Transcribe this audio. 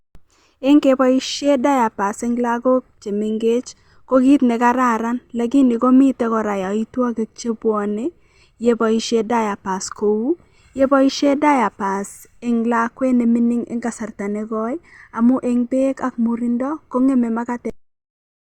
Eng' ngepoishe diapers eng' lakok chemengech ko kiit nekararan lakini komitei kora yoitwokik chebwanei yeboishe diapers kou yeboishe diapers eng' lakwet nemining' eng' kasarta negoi amu eng' beek ak murindo kong'emei makatetab